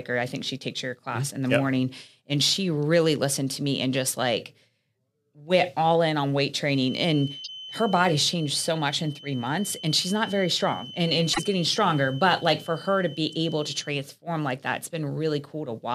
Weicker. I think she takes your class mm-hmm. in the yep. morning, and she really listened to me and just like went all in on weight training. And her body's changed so much in three months, and she's not very strong, and and she's getting stronger. But like for her to be able to transform like that, it's been really cool to